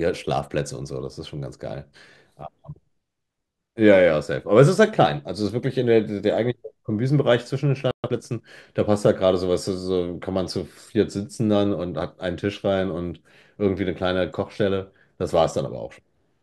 vier Schlafplätze und so. Das ist schon ganz geil. Ja, ja, safe. Aber es ist halt klein. Also es ist wirklich in der, der, der eigentliche Kombüsenbereich zwischen den Schlafplätzen. Da passt halt gerade sowas. So, so kann man zu viert sitzen dann und hat einen Tisch rein und irgendwie eine kleine Kochstelle. Das war es dann aber auch schon.